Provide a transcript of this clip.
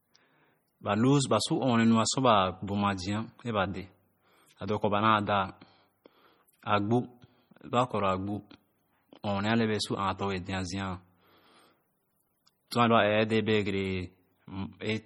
ba su nɔɔne nua sor ba buma zia e ba dɛ a dor kor ba naa daa Agbú lo a koro agbú nɔɔne ale bee su áató wɛɛ dɛa zia sor a lua ɛɛ-ɛɛdee bee